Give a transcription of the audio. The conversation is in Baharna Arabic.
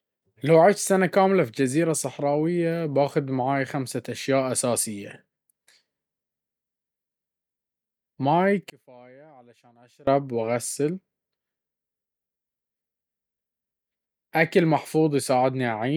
لو عشت سنة كاملة في جزيرة صحراوية، بأخذ معي خمس أشياء أساسية: مويه كفاية عشان أشرب وأغسل، أكل محفوظ يساعدني